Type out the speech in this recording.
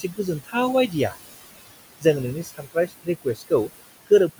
गोजोनथाव आइडिया! जों नोंनि सारप्राइस रिक्वेस्टखौ गोरोबहोनो